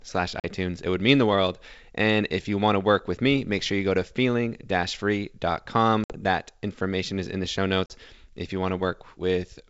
slash iTunes. It would mean the world. And if you want to work with me, make sure you go to feeling free.com. That information is in the show notes. If you want to work with